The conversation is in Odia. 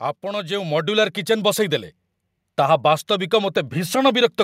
ଆପଣ ଯେଉଁ ମଡ୍ୟୁଲାର କିଚେନ ବସେଇଦେଲେ, ତାହା ବାସ୍ତବିକ ମୋତେ ଭୀଷଣ ବିରକ୍ତ